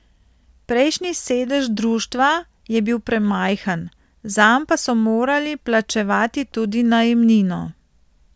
Prejšnji sedež društva je bil premajhen, zanj pa so morali plačevati tudi najemnino.